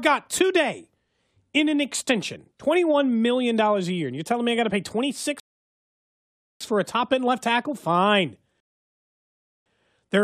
got today, in an extension, $21 million a year. And you're telling me I got to pay 26 for a top end left tackle? Fine. There